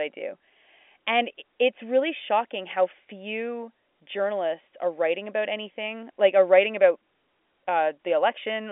I do. And it's really shocking how few journalists are writing about anything, like are writing about uh, the election,